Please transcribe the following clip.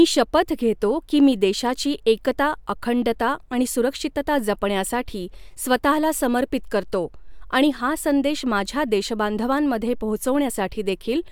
शपथ घेतो की मी देशाची एकता, अखंडता आणि सुरक्षितता जपण्यासाठी स्वतःला समर्पित करतो आणि हा संदेश माझ्या देशबांधवांमध्ये पोहोचवण्यासाठी देखील